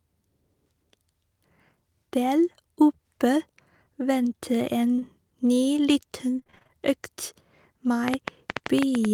Der oppe venter en ny liten økt med bøying